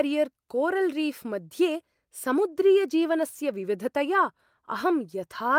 coral reef मध्ये समुद्रीयजीवनस्य विविधतया अहं